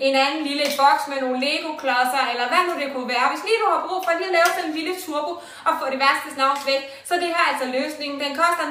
en anden lille boks med nogle Lego-klodser, eller hvad nu det kunne være. Hvis lige du har brug for lige at lave sådan en lille turbo og få det værste snavs væk, så det her er altså løsningen. Den koster